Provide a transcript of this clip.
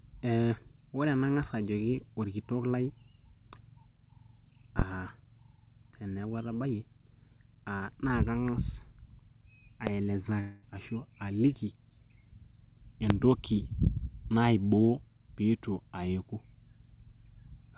Eeh, ore enang'as ajoki orkitok lai aa teneeku atabayie naakang'as aelezaki ashuu aliki entoki naiboo peitu aeku